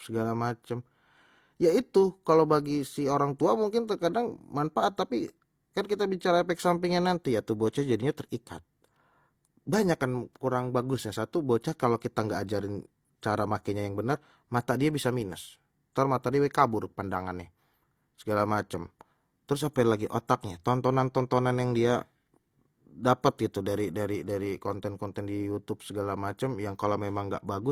segala macem, ya itu kalau bagi si orang tua mungkin terkadang manfaat tapi khan kita yang bicara efek sampingnya nanti ya, tu bocah jadinya terikat banyak kan kurang bagusnya, satu bocah kalau kita nggak ajarin cara makenya yang benar mata dia bisa minus, ntar mata die kabur pandangannye segala macem terus ape lagi otaknye tontonan tontonan yang dia dapat itu dari dari dari konten-konten di youtube segala macem yang kalau memang nggak bagus